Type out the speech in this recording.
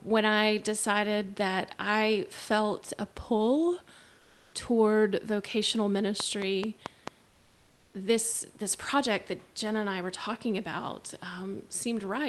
when I decided that I felt a pull toward vocational ministry, this this project that Jen and I were talking about um, seemed